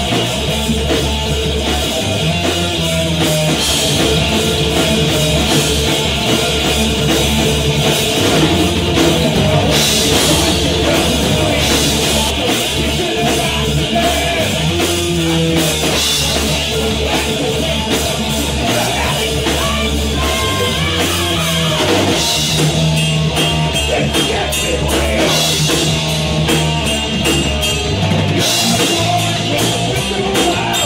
Let's get it.